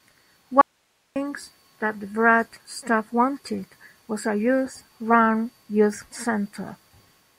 One things that the Brat staff wanted was a youth-run youth center.